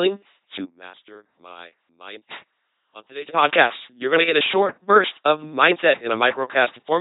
willing to master my mindset. On today's podcast, you're going to get a short burst of mindset in a microcast